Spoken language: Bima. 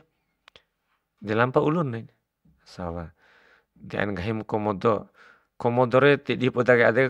de lampu ulur ndai, sawa. De, ain nggahimu komodo, komode re ti dihi poda kai adekure